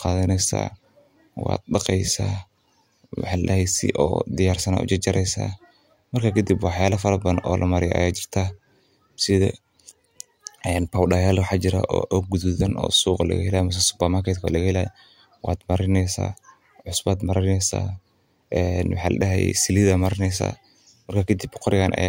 qaadanyiisa waa dhaqaysa waxeellaaysi oo diyaar san oo jejeraysa. Markaa ka dib waxeella faro badan oo la mariyo ayee jirta. Sida ay powder yal loo xajira oo u gududan oo suuqa laga helaa masa supermarket laga helay, waad maraynaysa, cusub aad maraysa, een, wixii la dihi selida aad maraysa. Markaa kadib qoriyaan ayaa